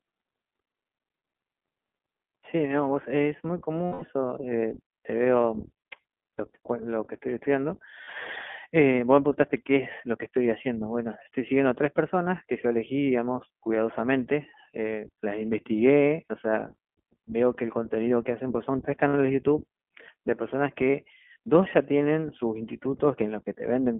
Sí, no, vos- es muy común eso. eh, te veo. lo que, cua- lo que estoy estudiando. Eh, vos me preguntaste qué es lo que estoy haciendo. Bueno, estoy siguiendo a tres personas que yo elegí, digamos, cuidadosamente. eh, las investigué, o sea, veo que el contenido que hacen, pues son tres canales de YouTube de personas que dos ya tienen sus institutos que en los que te venden